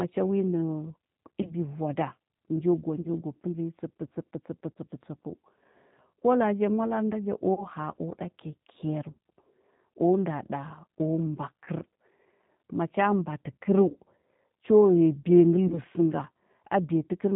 macha wi nə ibi vua da njo gwa njo gwa pəndzinyi tsəptsəp tsəp tsəpəu ko laa ja mwalari nda o ha o da kyakya rəu, o nda da o mba kər ma cha mbati kərəu, cho ghəya biyandə lusə nga, abiya tə kər